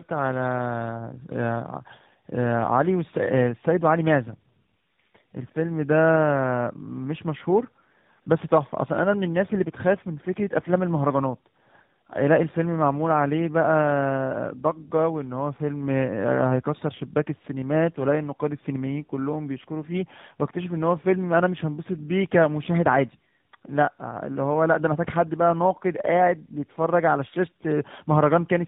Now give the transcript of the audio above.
على آه، آه، علي والس... آه، السيد وعلي معزة الفيلم ده مش مشهور بس تحفة اصلا انا من الناس اللي بتخاف من فكرة افلام المهرجانات هيلاقي الفيلم معمول عليه بقى ضجة وان هو فيلم هيكسر شباك السينمات ولاقي النقاد السينمائيين كلهم بيشكروا فيه واكتشف ان هو فيلم انا مش هنبسط بيه كمشاهد عادي لا اللي هو لا ده محتاج حد بقى ناقد قاعد بيتفرج على شاشة مهرجان كان